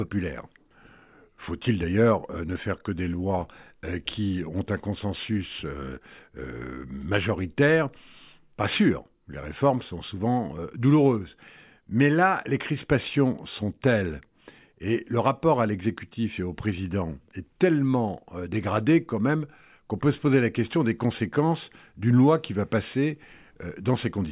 impopulaire. Faut-il d'ailleurs euh, ne faire que des lois euh, qui ont un consensus euh, majoritaire Pas sûr. Les réformes sont souvent douloureuses. Mais là, les crispations sont telles et le rapport à l'exécutif et au président est tellement dégradé quand même qu'on peut se poser la question des conséquences d'une loi qui va passer dans ces